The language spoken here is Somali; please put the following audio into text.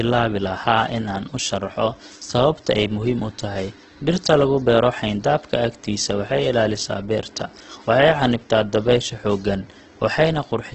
bilaabi lahaa in aan u sharaxo sababta ay muhiim u tahay. Dhirta lagu beero xeyndaabka agtiisa waxay ilaalisaa beerta, waxay xannibtaa dabaysha xooggan, waxayna qurxisaa